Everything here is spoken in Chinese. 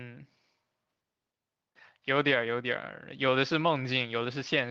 嗯，有点儿有点儿，有的是梦境，有的是现